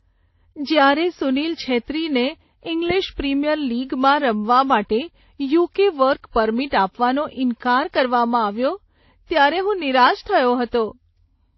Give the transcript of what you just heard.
જ્યારે સુનીલ છેત્રીને English premier લીગમાં રમવા માટે યુ.કે. વર્ક પરમિટ આપવાનો ઈનકાર કરવામાં આવ્યો ત્યારે હું નિરાશ થયો હતો.